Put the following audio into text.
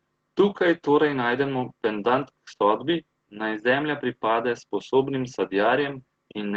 Tukaj torej najdemo pendant k sodbi, naj zemlja pripade sposobnim sadjarjem, in